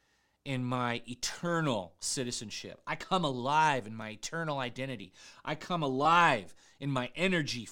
in my eternal citizenship. I come alive in my eternal identity. I come alive in my energy